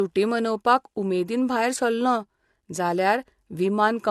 सुटी मनोवपाक उमेदीन भायर सल्लों जाल्यार विमान